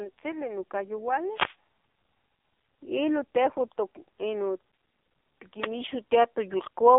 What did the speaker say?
de ca youaleh ino tehu ino tquimixmatiah toyulcau